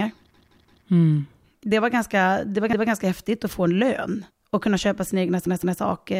Mm. Det, var ganska, det var ganska häftigt att få en lön och kunna köpa sina egna saker